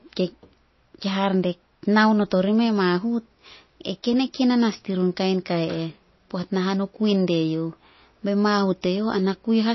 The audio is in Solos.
nao not orimeh mahut, e ken e kinan as dirun kain kai eh. Poat nahanu kui deyouh, be mahut teyouh ana kui